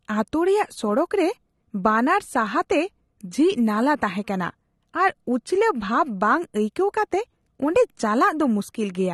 ᱟᱛᱳ ᱨᱮᱭᱟᱜ ᱥᱚᱲᱚᱠᱨᱮ ᱵᱟᱱᱟᱨ ᱥᱟᱦᱟ ᱛᱮ ᱡᱷᱤᱡ ᱱᱟᱞᱟ ᱛᱟᱦᱮᱸ ᱠᱟᱱᱟ ᱟᱨ ᱩᱪᱷᱞᱟᱹ ᱵᱷᱟᱵ ᱵᱟᱝ ᱟᱹᱭᱠᱟᱣ ᱠᱟᱛᱮᱜ ᱚᱸᱰᱮ ᱪᱟᱞᱟᱜ ᱫᱚ ᱢᱩᱥᱠᱤᱞ ᱜᱮᱭᱟ